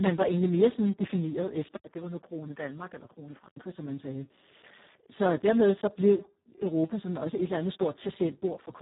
man var egentlig mere sådan defineret efter, at det var nu krone Danmark eller krone Frankrig, som man sagde. Så dermed så blev Europa sådan også et eller andet stort tasselbord for